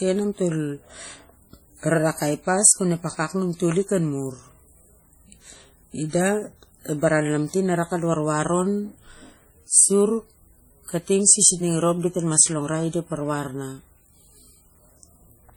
sen amtok rara kai pas konep akak numtoli kanmur, ida ep baran lom tin arakal warwar na